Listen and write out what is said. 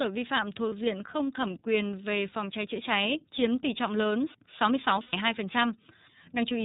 sở vi phạm thuộc diện không thẩm quyền về phòng cháy chữa cháy chiếm tỷ trọng lớn 66,2%. Đáng chú